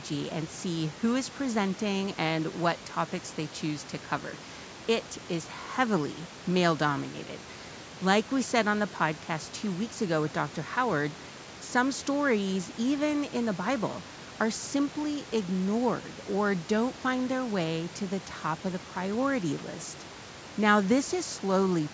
and see who is presenting and what topics they choose to cover. It is heavily male dominated. Like we said on the podcast two weeks ago with Dr. Howard, some stories, even in the Bible, are simply ignored or don't find their way to the top of the priority list. Now, this is slowly